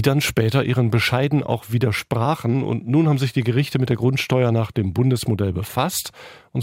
dann später ihren Bescheiden auch widersprachen. Und nun haben sich die Gerichte mit der Grundsteuer nach dem Bundesmodell befasst und